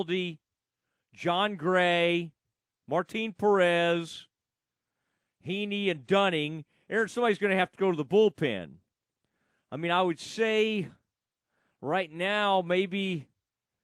Jon Gray, Martin Perez, Heaney, and Dunning. Aaron, somebody's going to have to go to the bullpen. I mean, I would say right now maybe